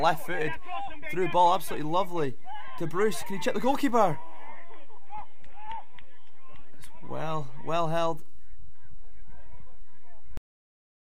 left footed through ball. Absolutely lovely to Bruce. Can he check the goalkeeper? It's well, well held.